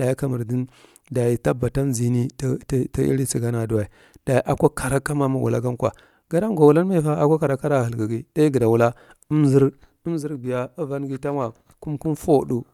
ta mardan dayi dabba tamzini ta, ta irisagan aduwa dayi akwa karakanma magwala sankwa, gada ngwalanmefa, akwa karakara haikasi ɗai gada wula amzar, amzar, biya avanga tamuwa kum kum foɗu,